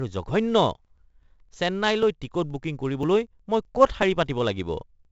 আৰু জঘন্য। চেন্নাইলৈ টিকট বুকিং কৰিবলৈ মই ক'ত শাৰী পাতিব লাগিব?